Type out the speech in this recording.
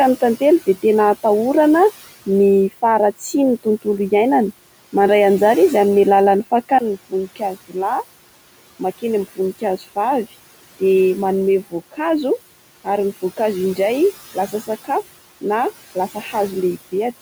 ny tantely de tena atahorana ny faharatsian'ny tontolo iainana. Mandray anjara izy amin'ny alalan'ny fakany ny voninkazo lahy makeny amin'ny voninkazo vavy de manome voankazo ary ny voankazo indray lasa sakafo na lasa hazo lehibe aty